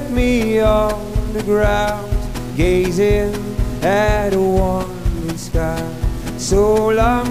me on the ground, gazing at a wandering sky. So long